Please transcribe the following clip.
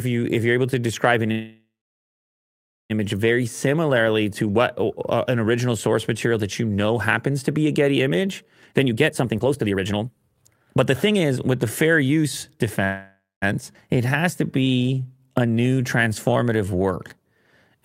you if you're able to describe an image very similarly to what uh, an original source material that you know happens to be a getty image then you get something close to the original but the thing is with the fair use defense it has to be a new transformative work